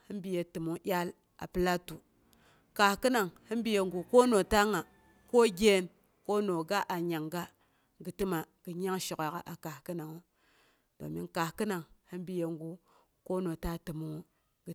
hi bi ye tənong dyaal a plato. kaas khinang hi bi yegu konooh ta nga ko gyeen konooh ga a nyangga gi təma gi nyang shok'aaka a kaas khinang, kaas khinang ni yegu kona ta tənong ti